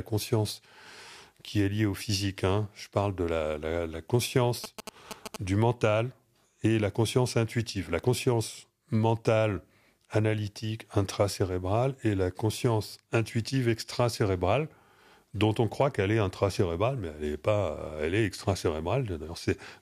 conscience qui est lié au physique. Hein. Je parle de la, conscience du mental et la conscience intuitive. La conscience mentale analytique intracérébrale et la conscience intuitive extracérébrale, dont on croit qu'elle est intracérébrale, mais elle est pas, elle est extracérébrale. D'ailleurs, c'est,